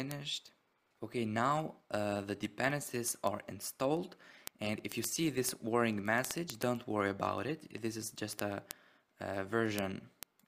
finished. Okay, now uh, the dependencies are installed. And if you see this warning message, don't worry about it. This is just a, a version